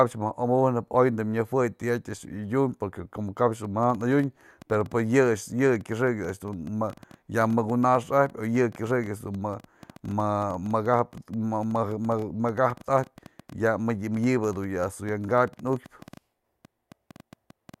kap mëjk mëbëjnëp oy tën nyaj juey tija'atë a'ax dun yadiun porque como kap ech dun mana adyun pero pë yë kyëxëk a'ax dun ya më kuna'ax ajpyë o yë kyëxëk a'ax më-mëkap më-më-mëkap ajpyë mëdyëbë dun ejt's ka'abë nukpyë.